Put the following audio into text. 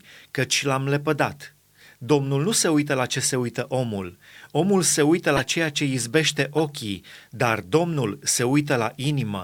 căci l-am lepădat. Domnul nu se uită la ce se uită omul. Omul se uită la ceea ce izbește ochii, dar Domnul se uită la inimă.